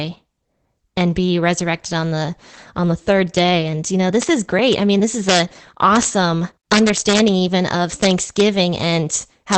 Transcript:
and be resurrected on the on the third day and you know this is great. I mean, this is a awesome understanding even of Thanksgiving and how